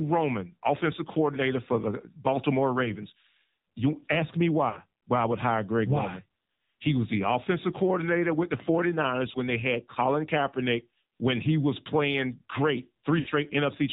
Roman, offensive coordinator for the Baltimore Ravens. You ask me why why I would hire Greg why? Roman. He was the offensive coordinator with the 49ers when they had Colin Kaepernick when he was playing great three straight NFC